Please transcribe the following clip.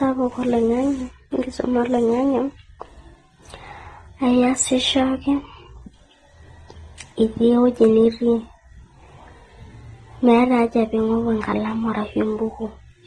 sapuk oloing'ang'e enkisuma oloing'ang'e, eiyasisho ake iti eweuji niti meeta haja pingoru enkalamu arashu embuku,